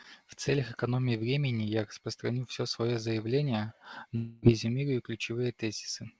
В целях экономии времени я распространю все свое заявление, резюмирую ключевые тезисы.